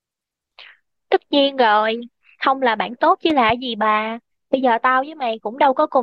tất nhiên rồi không là bạn tốt chứ là gì bà bây giờ tao với mày cũng đâu có cùng